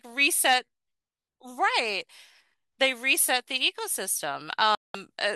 reset. Right. They reset the ecosystem. Um, uh,